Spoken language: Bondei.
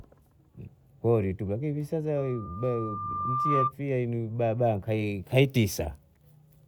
pori tu lakini hivi sasa nchi tu hii barabara haitisa